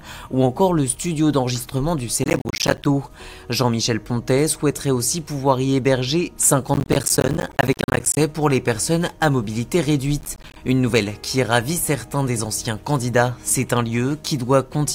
ou encore le studio d'enregistrement du célèbre château. Jean-Michel Pontet souhaiterait aussi pouvoir y héberger 50 personnes avec un accès pour les personnes à mobilité réduite. Une nouvelle qui ravit certains des anciens candidats. C'est un lieu qui doit continuer